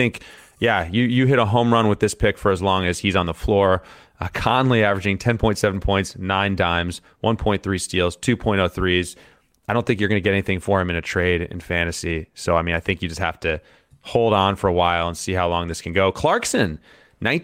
think, yeah, you, you hit a home run with this pick for as long as he's on the floor. Uh, Conley averaging 10.7 points, nine dimes, 1.3 steals, 2.03s. I don't think you're going to get anything for him in a trade in fantasy. So, I mean, I think you just have to hold on for a while and see how long this can go. Clarkson 19